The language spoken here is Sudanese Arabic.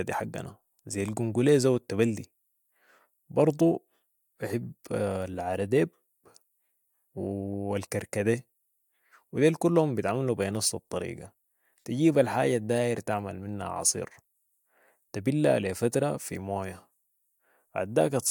حقنا زي القنقليز أو التبلدي و برضو بحب العرديب و الكركديه ديل كلهم بيتعملو بي نفس الطريقة. تجيب الحاجة الداير تعمل منها عصير تبلها لي فترة في موية بعداك